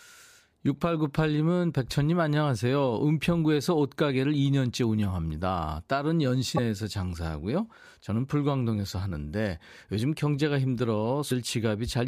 6898님은 백천님 안녕하세요. 은평구에서 옷가게를 2년째 운영합니다. 딸은 연신내에서 장사하고요. 저는 불광동에서 하는데 요즘 경제가 힘들어 손님들 지갑이 잘